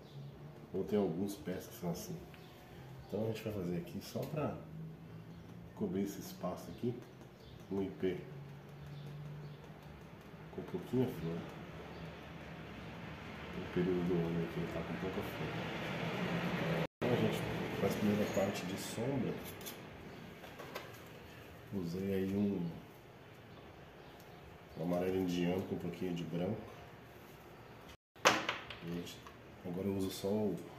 Ou tem alguns pés que são assim. Então a gente vai fazer aqui só para cobrir esse espaço aqui, um IP com pouquinha flor o período do olho aqui está com pouca fome. Então a gente faz a primeira parte de sombra. Usei aí um, um amarelo indiano com um pouquinho de branco. Gente, agora eu uso só o,